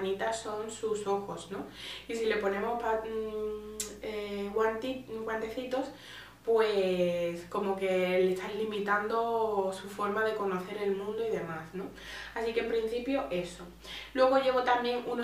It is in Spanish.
manitas son sus ojos, ¿no? Y si le ponemos mm, eh, guantecitos, pues como que le están limitando su forma de conocer el mundo y demás, ¿no? Así que en principio eso. Luego llevo también unos